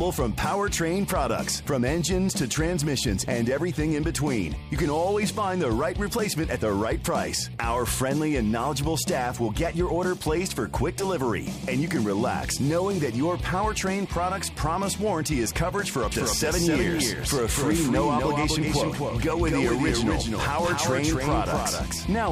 from powertrain products, from engines to transmissions and everything in between. You can always find the right replacement at the right price. Our friendly and knowledgeable staff will get your order placed for quick delivery, and you can relax knowing that your powertrain products promise warranty is coverage for up to seven years. For a free, no obligation quote, go with the original powertrain products. Now